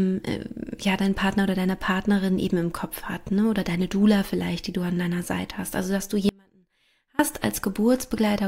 äh, ja dein Partner oder deine Partnerin eben im Kopf hat, ne? Oder deine Doula vielleicht, die du an deiner Seite hast. Also dass du jemanden hast als Geburtsbegleiter